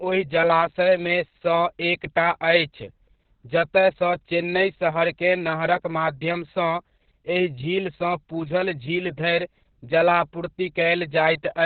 ओहि जलाशयमे सँ एकटा अछि जतय सँ चेन्नइ शहरकेँ नहरक माध्यमसँ एहि झीलसँ पुझल झील धरि जलापूर्ति कयल जाइत